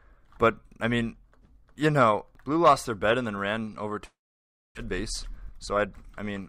But I mean, you know, blue lost their bed and then ran over red base. So I I mean,